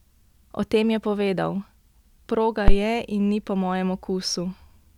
O tem je povedal: "Proga je in ni po mojem okusu.